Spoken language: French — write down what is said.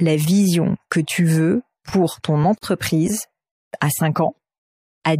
la vision que tu veux pour ton entreprise à 5 ans, à